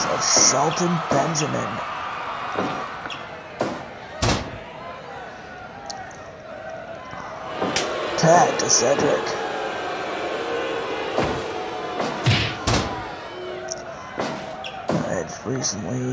of Shelton Benjamin. Tag to Cedric. recently